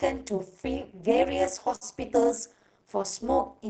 to various hospitals for smoke